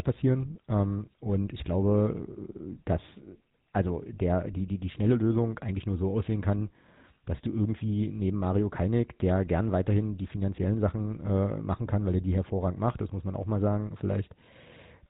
passieren. Ähm, und ich glaube, äh, dass also der, die, die, die schnelle Lösung eigentlich nur so aussehen kann, dass du irgendwie neben Mario Kalnick, der gern weiterhin die finanziellen Sachen äh, machen kann, weil er die hervorragend macht, das muss man auch mal sagen, vielleicht,